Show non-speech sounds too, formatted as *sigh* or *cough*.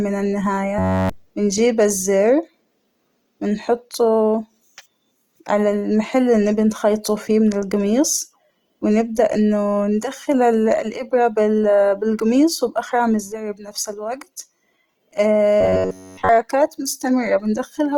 من النهاية ، ونجيب الزر ، ونحطه على المحل اللى بنخيطه فيه من القميص ونبدأ إنه ندخل الإبرة بالقميص وبأخرام الزر بنفس الوقت ، *hesitation* فى حركات مستمرة بندخلها